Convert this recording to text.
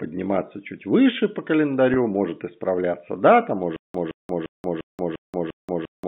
подниматься чуть выше по календарю, может исправляться дата, может